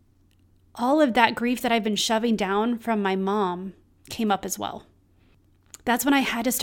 all of that grief that I've been shoving down from my mom came up as well. That's when I had to